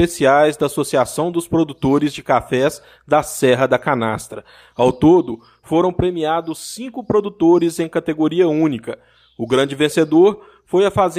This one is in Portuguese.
especiais da Associação dos Produtores de Cafés da Serra da Canastra. Ao todo, foram premiados cinco produtores em categoria única, o grande vencedor foi a fazenda